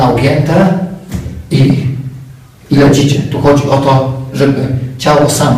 ugięte i, i lecicie. Tu chodzi o to, żeby ciało